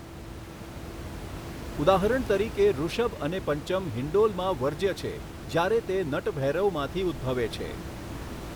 ઉદાહરણ તરીકે, ઋષભ અને પંચમ હિન્ડોલમાં વર્જ્ય છે જ્યારે તે નટભૈરવમાંથી ઉદ્ભવે છે.